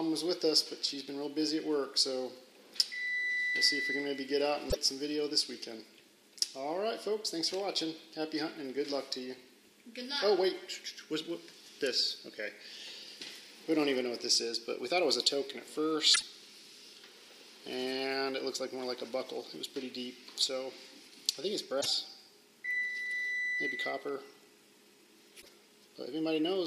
was with us, but she's been real busy at work, so we'll see if we can maybe get out and get some video this weekend. All right, folks, thanks for watching. Happy hunting and good luck to you. Good luck. Oh, wait, what's what, this? Okay. We don't even know what this is, but we thought it was a token at first, and it looks like more like a buckle. It was pretty deep, so I think it's brass maybe copper. But if anybody knows,